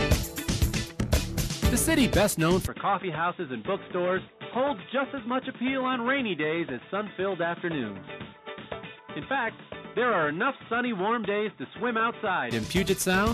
coast. The city best known for coffee houses and bookstores holds just as much appeal on rainy days as sun-filled afternoons. In fact, there are enough sunny, warm days to swim outside in Puget Sound,